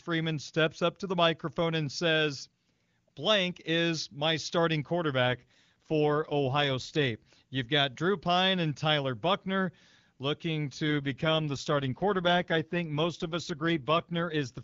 Freeman steps up to the microphone and says, blank is my starting quarterback for Ohio State. You've got Drew Pyne and Tyler Buchner looking to become the starting quarterback. I think most of us agree Buchner is the